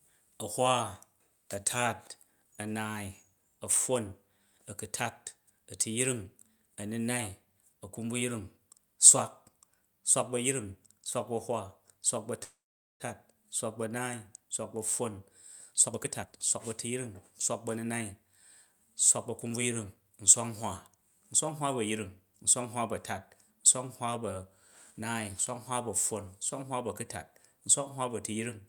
a̱hwa, a̱tat, a̱naai, a̱pffon, a̱kutat, a̱tuyring, a̱nunai, a̱kunbvuyring swak, swak bu̱ a̱yring, swak ba̱ a̱naai, swak bu̱ a̱pffon, swak bu̱ a̱kutat, swak bu̱ a̱tuyring swak bu̱ a̱nunai swak bu̱ a̱kunbvuyring nswak nhwa, nswak nhwa bu̱ a̱yring nswak nhwa bu̱ a̱hwa nswak nhwa bu̱ a̱tat, nswak nhwa bu̱ a̱naai nswak nhwa bu̱ a̱pffon nswak nhwa